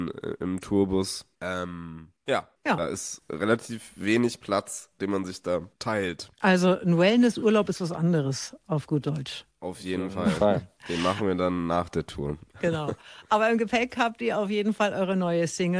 äh, im Tourbus. Ähm, ja, ja, da ist relativ wenig Platz, den man sich da teilt. Also ein Wellnessurlaub ist was anderes, auf gut Deutsch. Auf jeden Fall. Fall. Den machen wir dann nach der Tour. Genau. Aber im Gepäck habt ihr auf jeden Fall eure neue Single